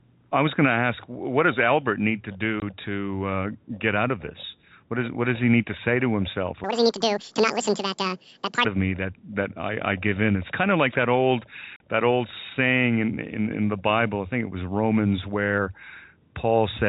I was going to ask, what does Albert need to do to uh, get out of this? What, is, what does he need to say to himself, or what does he need to do to not listen to that uh, that part of me that that I, I give in? It's kind of like that old that old saying in, in, in the Bible. I think it was Romans where Paul